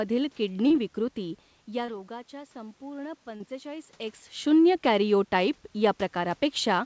kidney विकृती या रोगाच्या संपूर्ण पंचेचाळीस एक्स शून्य कॅरिओटाइप या प्रकारापेक्षा